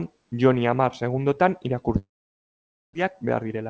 Joni hamar segundotan irakurtzeko esaldiak behar direla.